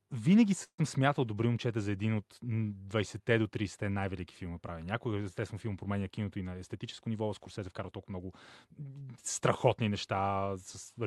винаги съм смятал Добри момчета за един от 20-те до 30-те най-велики филма прави. Някой, естествено, филм променя киното и на естетическо ниво. Скорсезе вкарва толкова много страхотни неща с